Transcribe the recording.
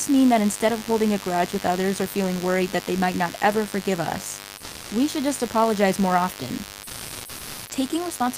mean that instead of holding a grudge with others or feeling worried that they might not ever forgive us, we should just apologize more often. Taking responsibility